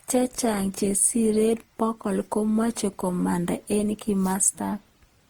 chechang chesirei bokol komeche komanda eng kimosatak.